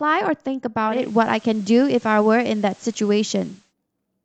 apply or think about what I can do if I were in that situation